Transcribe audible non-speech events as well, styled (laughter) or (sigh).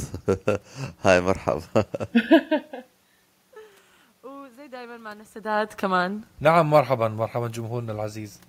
(laughs) هاي مرحبا (laughs) وزي دائما معنا السداد كمان نعم مرحبا مرحبا جمهورنا العزيز